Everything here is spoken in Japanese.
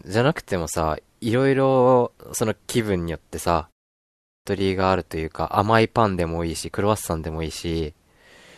じゃなくてもさいろいろその気分によってさトリーがあるというか甘いパンでもいいしクロワッサンでもいいし